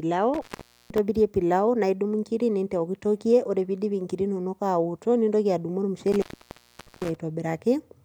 pilau, nintobirie pilau naa idumu nkirri nintokitokie ore pee iidip nkirri inonok aaoto nintoki adumu ormushele aitobiraki